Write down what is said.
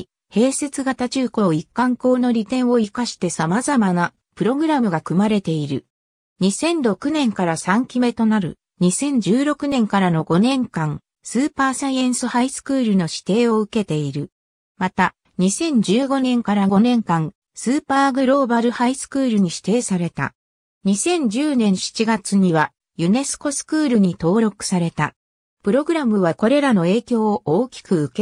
併設型中高一貫校の利点を活かして様々なプログラムが組まれている。2006年から3期目となる2016年からの5年間、スーパーサイエンスハイスクールの指定を受けている。また、2015年から5年間、スーパーグローバルハイスクールに指定された。2010年7月には、ユネスコスクールに登録された。プログラムはこれらの影響を大きく受